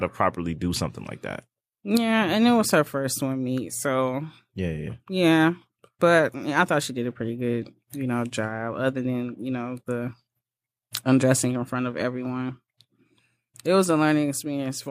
to properly do something like that. Yeah, and it was her first swim meet, so yeah, yeah, yeah. But I thought she did a pretty good, you know, job. Other than you know the undressing in front of everyone, it was a learning experience for